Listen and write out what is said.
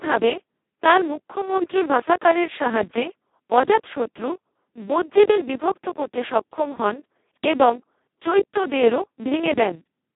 এইভাবে, তাঁর মুখ্যমন্ত্রী ভাসাকারের সাহায্যে, অজাতশত্রু বজ্জীদের বিভক্ত করতে সক্ষম হন এবং চৈত্যদেরও ভেঙে দেন।